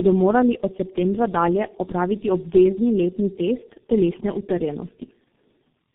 bodo morali od septembra dalje opraviti obvezni letni test telesne utrjenosti.